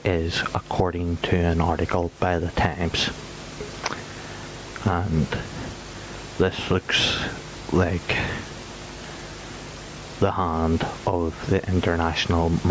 is according to an article by the Times. And this looks like the hand of the International